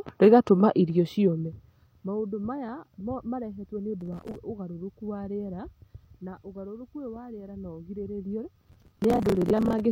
rĩgatũma irio ciũme. Maũndũ maya marehetwo, nĩ ũndũ wa ũgarũrũku wa rĩera. Na ũgarũrũku ũyũ wa rĩera no ũgirĩrĩrio nĩ andũ rĩrĩa mangĩtiga